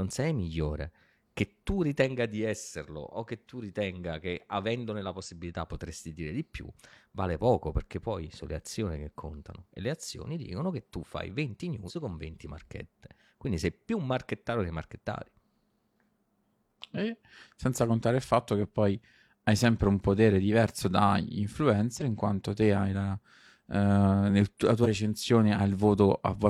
non sei migliore. Che tu ritenga di esserlo o che tu ritenga che avendone la possibilità potresti dire di più, vale poco perché poi sono le azioni che contano e le azioni dicono che tu fai 20 news con 20 marchette. Quindi sei più un marchettaro che marchettari. E eh, senza contare il fatto che poi hai sempre un potere diverso dagli influencer in quanto te hai la, eh, la tua recensione ha il voto a volte